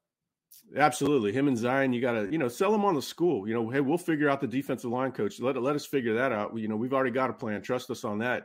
Absolutely, him and Zion, you got to you know sell them on the school. You know, hey, we'll figure out the defensive line coach. Let let us figure that out. You know, we've already got a plan. Trust us on that.